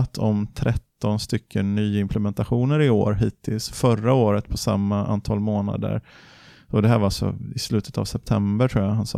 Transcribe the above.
om 13 stycken nyimplementationer i år hittills. Förra året på samma antal månader. Och det här var så alltså i slutet av september tror jag han sa